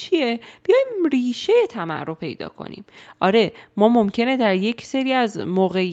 چیه؟ بیایم ریشه طمع رو پیدا کنیم. آره ما ممکنه در یک سری از موقعیت